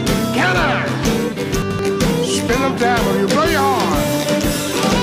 Can I? Spend them time you blow your horn.